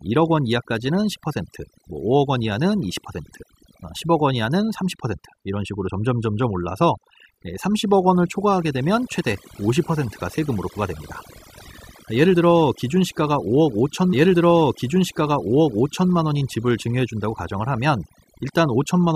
1억 원 이하까지는 10%, 뭐 5억 원 이하는 20%, 10억 어, 원 이하는 30% 이런 식으로 점점 점점 올라서 30억 원을 초과하게 되면 최대 50%가 세금으로 부과됩니다. 예를 들어 기준 시가가 5억 5천만 원인 집을 증여해 준다고 가정을 하면 일단 5천만